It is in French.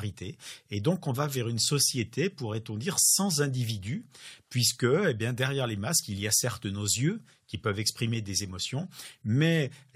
Et donc on va vers une société, pourrait-on dire, sans individu, puisque eh bien, derrière les masques, il y a certes nos yeux, qui peuvent exprimer des émotions, mais